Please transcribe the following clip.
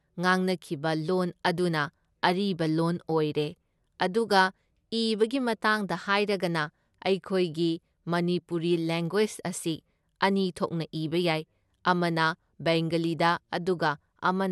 ꯉꯥꯡꯅꯈꯤꯕ ꯂꯣꯟ ꯑꯗꯨꯅ ꯑꯔꯤꯕ ꯂꯣꯟ ꯑꯣꯏꯔꯦ, ꯑꯗꯨꯒ ꯏꯕꯒꯤ ꯃꯇꯥꯡꯗ ꯍꯥꯏꯔꯒꯅ ꯑꯩꯈꯣꯏꯒꯤ ꯃꯅꯤꯄꯨꯔꯤ ꯂꯦꯡꯒ꯭ꯋꯦꯖ ꯑꯁꯤ ꯑꯅꯤ ꯊꯣꯛꯅ ꯏꯕ ꯌꯥꯏ, ꯑꯃꯅ ꯕꯦꯡꯒꯂꯤꯗ ꯑꯗꯨꯒ ꯑꯃꯅ